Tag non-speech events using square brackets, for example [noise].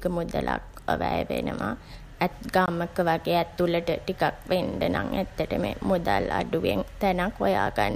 මුදලක් වැය වෙනවා. [hesitation] ගමක වගේ ඇතුලට ටිකක් වෙන්ඩ නම් ඇත්තටම මුදල් අඩුවෙන් තැනක් හොයාගන්ඩ